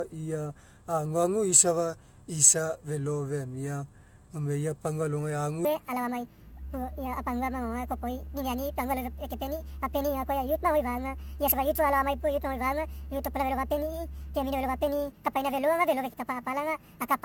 malele isai tuet malelei kopoi egae fapakokoi training fekepeni'i